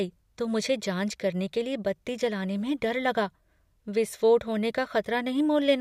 आई तो मुझे जांच करने के लिए बत्ती जलने में डर लगा। विस्फोट होने का खतरा नहीं मोल लेना